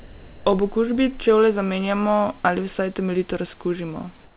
Ob okužbi čevlje zamenjamo ali vsaj temeljito razkužimo!